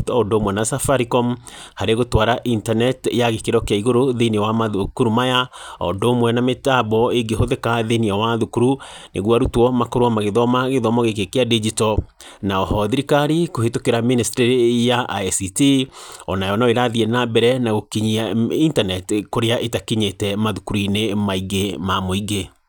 o ũndũmwe na Safaricom harĩ gũtwara intaneti ya gĩkĩro kĩa igũrũ thĩinĩ wa mathukuru maya o ũndũmwe na mĩtambo ĩngĩhũthĩka thĩinĩ wa thukuru, nĩguo arutwo makorwo magĩthoma gĩthomo gĩkĩ kĩa ndigito. Na oho thirikari kũhĩtũkĩra mĩnĩstrĩ ya ICT o nayo no ĩrathiĩ na mbere na gũkinyia intaneti kũrĩa ĩtakinyĩte mathukuruinĩ maingĩ ma mũingĩ.